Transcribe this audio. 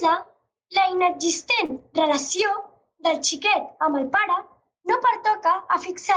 la inexistent relació del xiquet amb el pare, no pertoca a fixar